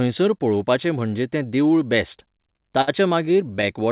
थंयसर पळोवपाचें म्हणजे तें देवूळ बॅस्ट. ताच्या मागीर बॅकवॉटर्स